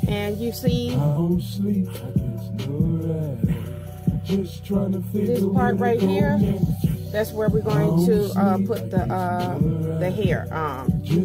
and you see this part right here that's where we're going to uh, put the uh, the hair on um,